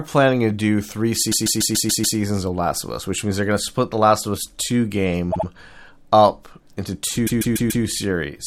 planning to do three seasons of Last of Us, which means they're going to split the Last of Us two game up into two series,